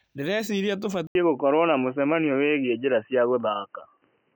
Ndĩreciria tũbatie gũkorwo na mũcemanio wĩgie njĩra cia gũthaka.